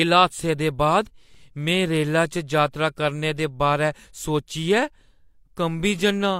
हादसे दे बाद, में रेलै च यात्रा करने दे बारै सोचियै कंबी जन्ना